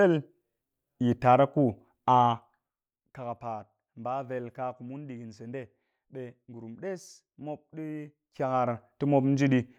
vel yi tar ku a kakapaat mba vel ka ku mun ɗigin se ndee, ɓe ngurum ɗes mop ɗi kyakar ti mop nji ɗii